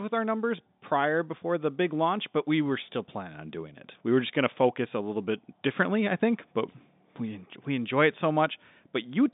with our numbers prior before the big launch, but we were still planning on doing it. We were just going to focus a little bit differently, I think, but we we enjoy it so much. But YouTube,